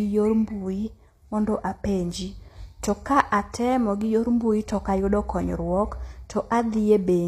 gi yor mbui mondo apenji. To ka atemo gi yor mbui to ok ayudo konyruok, to adhie